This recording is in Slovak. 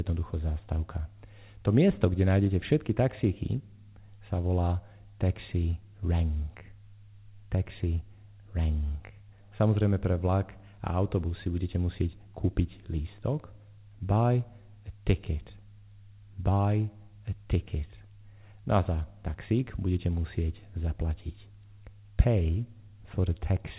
jednoducho zástavka. To miesto, kde nájdete všetky taxíky, sa volá taxi rank. Taxi rank. Samozrejme pre vlak a autobus si budete musieť kúpiť lístok, Buy a ticket. Buy a ticket. No a za taxík budete musieť zaplatiť. Pay for the taxi.